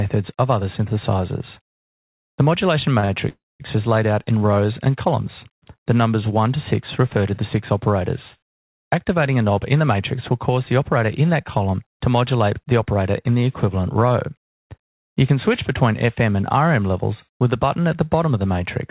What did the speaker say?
methods of other synthesizers. The modulation matrix is laid out in rows and columns. The numbers 1 to 6 refer to the six operators. Activating a knob in the matrix will cause the operator in that column to modulate the operator in the equivalent row. You can switch between FM and RM levels with the button at the bottom of the matrix.